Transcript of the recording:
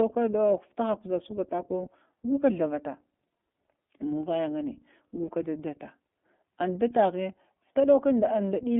kuza suga takayo sa ghlavaka munvaya ghane da datah dataze, kunda da